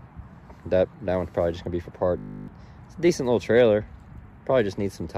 that that one's probably just gonna be for parts. it's a decent little trailer. Probably just needs some